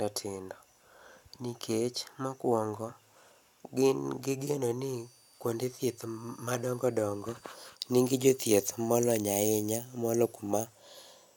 tindo. Nikech mokuongo, gin gi geno ni kuonde thieth madongo dongo, nigi jothieth molony ahinya moloyo kuma